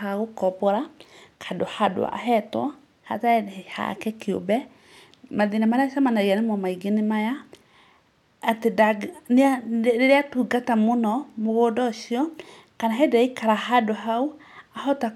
ha gũkombora, handũ ahetwo hatarĩ handũ hake kĩũmbe mathĩna marĩa acemanagia namo maingĩ nĩ maya; rĩrĩa atungata mũno mũgũnda ũcio kana hĩndĩ ĩrĩa aikara handũ hau, ahota